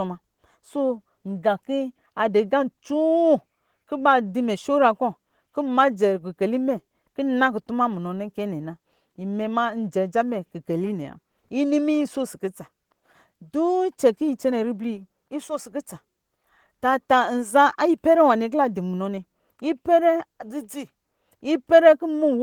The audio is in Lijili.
ma so nga ki adiga coo kuba di mɛ sora kɔ̄ ki majɛ kikeli mɛ ki nna kutuma munɔ nɛ kɛnɛ na imɛ ma njɛ ja mɛ kikeli nɛ wa, ini minyɛ sosi kutsa ducɛ ki cɛnɛ ribli yi ini minyɛ so si kutsa tata nza ipɛrɛ nwanɛ kila dumunɔ nɛ ipɛrɛ dzidzi, ipɛrɛ ki muwɔ